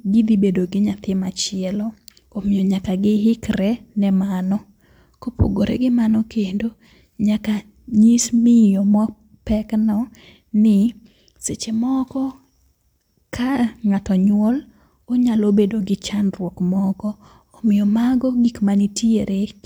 gishi bedo gi nyathi machielo. Omiyo nyaka gihikre ne mano, kopogore gi mano kendo, nyaka nyis miyo ma pek no ni seche moko ka ng'ato nyuol, onyalo bedo gi chandruok moko. Omiyo mago gik manitiere